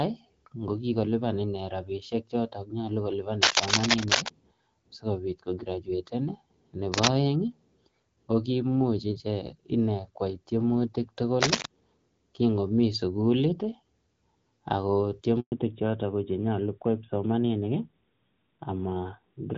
ngo kikolipan inee rabisiek chotok nyolu kolipan kipsomaninik, sikobit kograduaten. Nebo aeng, ko kimuch iche inee kwai tiemutik tugul ki ngomii sukulit. Ako tiemutik chotok ko chenyolu kwai kipsomaninik amagraduaten